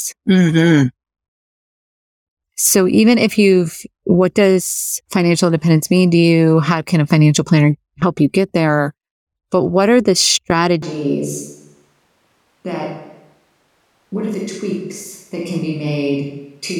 Mm-hmm. So even if you've, what does financial independence mean to you? How can a financial planner help you get there? But what are the strategies that, what are the tweaks that can be made to